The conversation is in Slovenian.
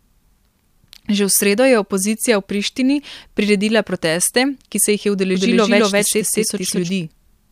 Že v sredo je opozicija v Prištini priredila proteste, ki se jih je udeležilo več deset tisoč ljudi.